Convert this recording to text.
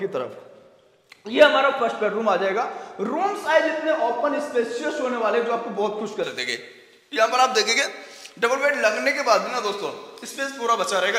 की तरफ ये हमारा फर्स्ट बेडरूम आ जाएगा रूम साइज इतने ओपन स्पेशियस होने वाले जो आपको बहुत खुश कर देंगे यहाँ पर आप देखेंगे डबल बेड लगने के बाद ना दोस्तों स्पेस पूरा बचा रहेगा